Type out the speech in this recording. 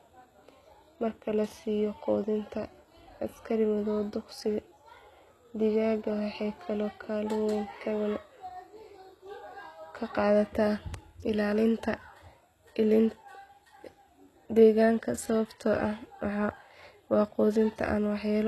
marki lasiyo qudinta askari madow dugsi digaga waxee ka qadataa ilalinta deganka sawbto ah waa qudinta an wax yelo